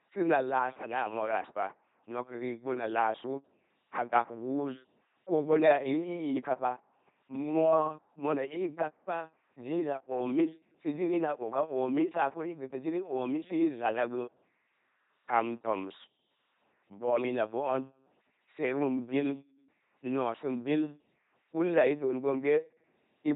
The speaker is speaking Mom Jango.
səna laas morə azpa. Nok riik mona laasu, a gabk ruuz, ko boneya i ii ka pa. Moo, mona ii gagba ziiza oomiz sə jiru na oga oomio saa pu ri'gətə ziri oomi sii zana gə, kam toms, bo'om ina bo'on, serəm məm bil, noo səm bil ulla i doon bonge, i